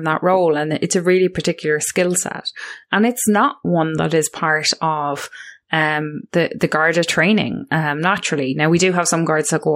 that role. And it's a really particular skill set. And it's not one that is part of um, the, the Garda training, um, naturally. Now, we do have some guards that go